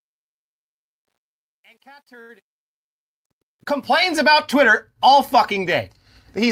Turd asks him to do. Yeah. And Cat Turd complains about Twitter all fucking day. He's,